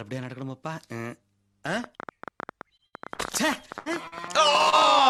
நல்லபடியா நடக்கணுமாப்பா Oh